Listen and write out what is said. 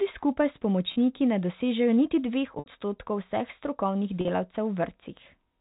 skupaj s pomočniki ne dosežejo niti dveh odstotkov vseh strokovnih delavcev v vrtcih.